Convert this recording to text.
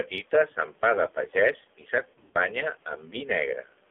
petites amb pa de pagès, i s'acompanya amb vi negre.